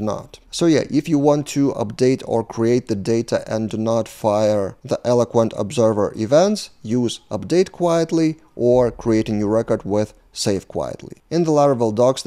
not. So yeah, if you want to update or create the data and do not fire the eloquent observer events, use update quietly or create a new record with save quietly. In the Laravel docs,